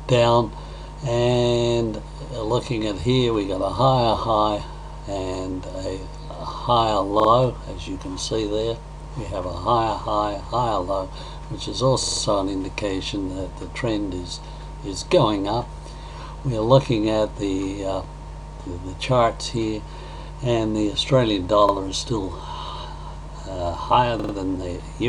down and uh, looking at here we got a higher high and a, a higher low as you can see there we have a higher high higher low which is also an indication that the trend is is going up we're looking at the uh, the charts here and the Australian dollar is still uh, higher than the